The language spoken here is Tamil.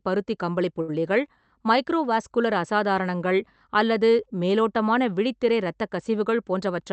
பருத்தி கம்பளி புள்ளிகள், மைக்ரோவாஸ்குலர் அசாதாரணங்கள் அல்லது மேலோட்டமான விழித்திரை இரத்தக்கசிவுகள் போன்றவற்றாக